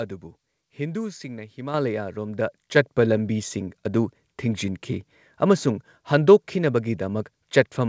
ꯑꯗꯨꯕꯨ ꯍꯤꯟꯗꯨꯁꯤꯡꯅ ꯍꯤꯃꯥꯂꯌꯥꯔꯣꯝꯗ ꯆꯠꯄ ꯂꯝꯕꯤꯁꯤꯡ ꯑꯗꯨ ꯊꯤꯡꯖꯤꯟꯈꯤ ꯑꯃꯁꯨꯡ ꯍꯟꯗꯣꯛꯈꯤꯅꯕꯒꯤꯗꯃꯛ ꯆꯠꯐꯝ